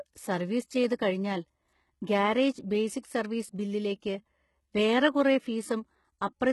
service ചെയ്തുകഴിഞ്ഞാൽ garage basic service ബില്ലിലേക്ക് വേറെ കുറെ ഫീസും